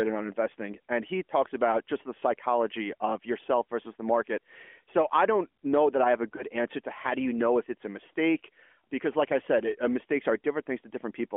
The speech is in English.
written on investing. And he talks about just the psychology of yourself versus the market. So I don't know that I have a good answer to how do you know if it's a mistake, because, like I said, it, uh, mistakes are different things to different people.